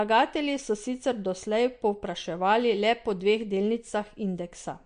Vlagatelji so sicer doslej povpraševali le po dveh delnicah indeksa.